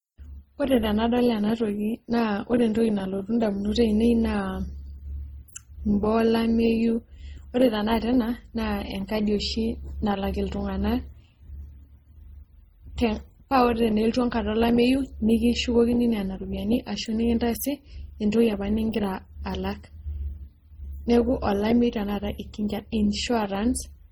Wore tenadol ena toki, naa wore entoki nalotu indamunot aiinei naa, imbaa olameyu, wore tenakata ena, naa enkadi oshi nalak iltunganak, paa wore tenelotu enkata olameyu, nikishukokini niana ropiyiani ashu nikintaasi entoki apa nikira alak. Neeku olameyu tenakata ikinga, insurance